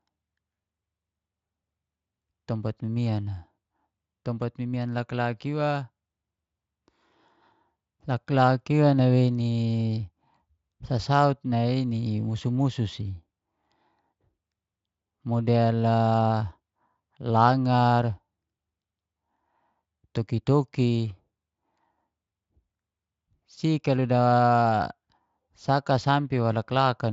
tompat mimian a. Tompat mimian laklak iwa, laklak iwa nawei ni sasaut nai ni musuh-musuh si model a langar, toki-toki. Si kalau da saka sampe wa laklak ni